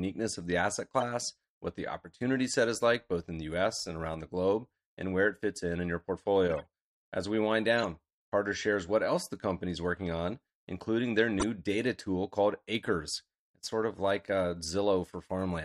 uniqueness of the asset class, what the opportunity set is like both in the US and around the globe, and where it fits in in your portfolio. As we wind down, Carter shares what else the company's working on, including their new data tool called Acres. It's sort of like a Zillow for farmland.